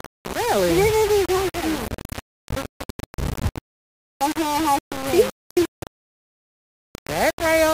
Really? This is our yeah, feet. That's what it says. Mm That's what our high feet See? Two feet. That right